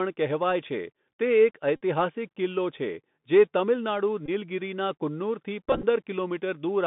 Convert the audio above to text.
પણ કહેવાય છે, તે એક ઐતિહાસિક કિલ્લો છે જે તમિલનાડુ, નિલગિરીના કુન્નુરથી પંદર કિલોમીટર દૂર